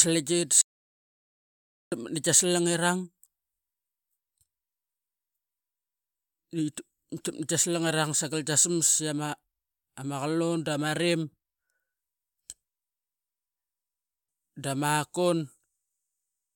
slingi takmat na gia slangirang di ngia takmat na gia slamirang sagal ama smas iama ama qalun dama rimkun